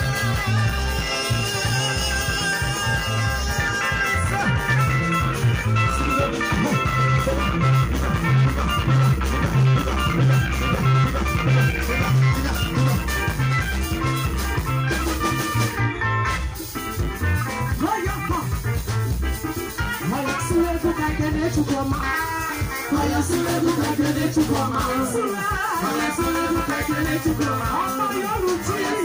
mama nsula mama nsula you. kakele you ọmọ yoru ti ọmọ